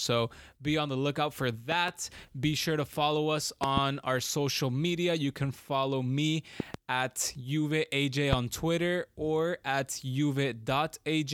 So be on the lookout for that. Be sure to follow us on our social media. You can follow me at JuveAJ on Twitter or at Juve.aj